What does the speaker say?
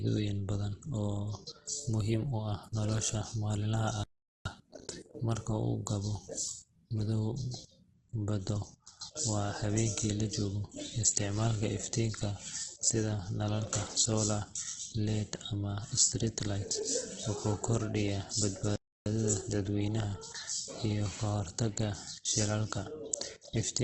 faa’iidooyin badan oo muhiim u ah nolosha maalinlaha ah. Marka uu gabo madoobaado ama habeenkii la joogo, isticmaalka iftiin sida nalalka solar, LED ama street lights wuxuu kordhiyaa badbaadada dadweynaha iyo ka hortagga shilalka. Iftiinku